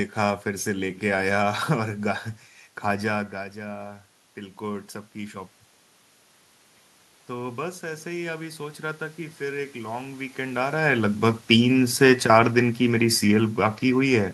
देखा फिर से लेके आया और गा, खाजा गाजा तिलकुट सबकी शॉप तो बस ऐसे ही अभी सोच रहा था कि फिर एक लॉन्ग वीकेंड आ रहा है लगभग तीन से चार दिन की मेरी सीएल बाकी हुई है